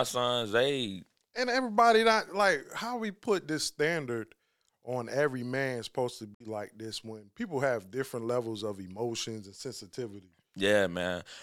sons, they and everybody not like how we put this standard on every man supposed to be like this when people have different levels of emotions and sensitivity. Yeah, man.